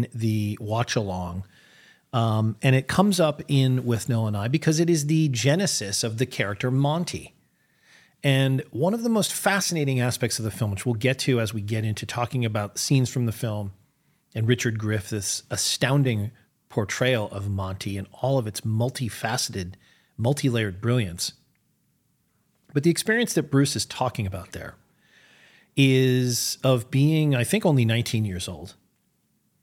the watch along. Um, and it comes up in Withnail and I because it is the genesis of the character Monty. And one of the most fascinating aspects of the film, which we'll get to as we get into talking about scenes from the film and Richard Griffiths' astounding portrayal of Monty and all of its multifaceted, multi layered brilliance. But the experience that Bruce is talking about there is of being, I think, only 19 years old.